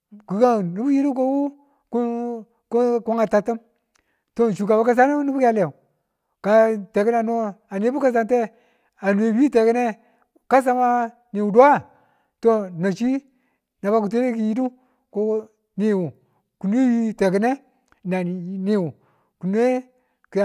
gi̱gang ngu nibu ko yidu ko a ta tim kasan nibu ki yale ka te ki̱n ano nibibukin kasante. Anwebu ka zama niwuduwe nga? to nga chi naba ki̱tle ki̱yidu ko niwu kinwe yi tekine nan nwu ki̱nwe